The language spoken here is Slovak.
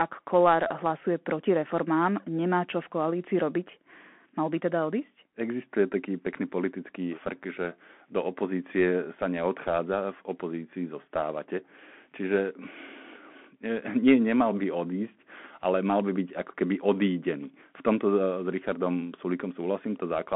ak Kolár hlasuje proti reformám, nemá čo v koalícii robiť. Mal by teda odísť? Existuje taký pekný politický frk, že do opozície sa neodchádza, v opozícii zostávate. Čiže e, nie, nemal by odísť, ale mal by byť ako keby odídený. V tomto e, s Richardom Sulikom súhlasím, tá základná